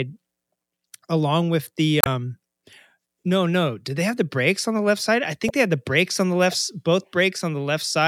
along with the um no no did they have the brakes on the left side i think they had the brakes on the left both brakes on the left side